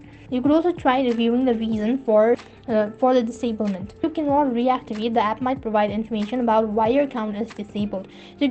you could also try reviewing the reason for uh, for the disablement. If you cannot reactivate, the app might provide information about why your account is disabled. So you